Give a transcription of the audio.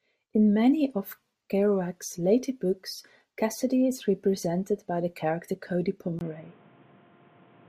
In many of Kerouac's later books, Cassady is represented by the character Cody Pomeray.